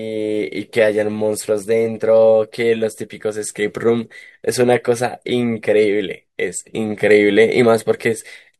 y, y que hayan monstruos dentro, que los típicos escape room, es una cosa increíble, es increíble y más porque es